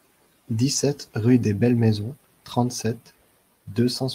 dix-sept rue des Belles Maisons, trente-sept, deux cent